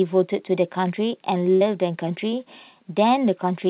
devoted to their country and love their country then the country